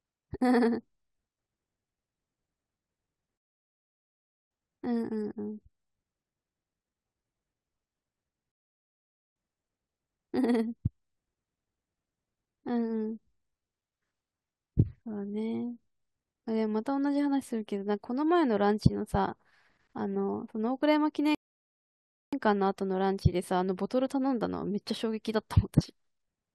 うん、うん。うん、うん、うん。うん、うん。そうね。あでもまた同じ話するけど、なんかこの前のランチのさ、あの、その大倉山記念館の後のランチでさ、あのボトル頼んだのはめっちゃ衝撃だったもん、私。